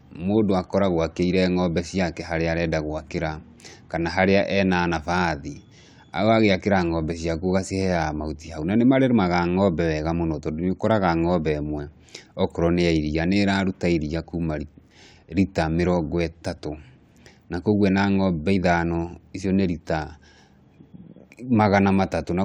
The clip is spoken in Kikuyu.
Mũndũ akoragwo akĩire ng'ombe ciake harĩa arenda gwakĩra, kana harĩa ena nabathi. Agagĩakĩra ng'ombe ciaku ũgaciheaga mahuti hau, na nĩmarĩmaga ng'ombe wega mũno tondũ nĩũkoraga ng'ombe ĩmwe okorwo nĩ ya iria, nĩĩraruta iria kuma rita mĩrongo ĩtatũ, na kuoguo ena ng'ombe ithano, icio nĩ rita magana matatũ na